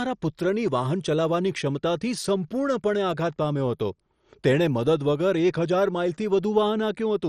મારા પુત્રની વાહન ચલાવવાની ક્ષમતાથી સંપૂર્ણપણે આઘાત પામ્યો હતો! તેણે મદદ વગર એક હજાર માઈલથી વધુ વાહન હાંક્યું હતું!